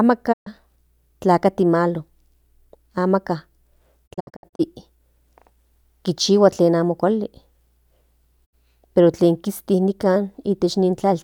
amaka klakati malo amaka klati kik chihua klen amo kuali pero klen kisti nikan ish